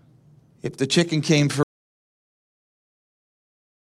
if the chicken came first